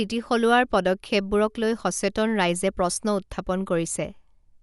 স্থিতি সলোৱাৰ পদক্ষেপবোৰক লৈ সচেতন ৰাইজে প্ৰশ্ন উত্থাপন কৰিছে